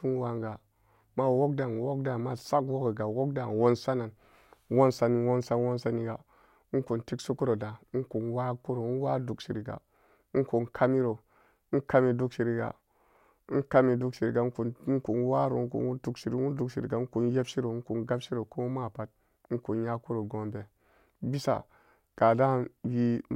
tum wa'anga ma wugaden-wugden masag wugiga wagden a nwwasanan, nwasani nwansan nwansaniga ekun tikshikuro da ekunwakuro nwa dukshiriga ekan kamiro ekami dukshiriga, ekamidukshiriga ekun, ekun nwaro ekun tukshiriga, edugshiriga ekun yepshiro ekun gapshiru koma pat ekun nyakoro goonbe bisa kadaan wii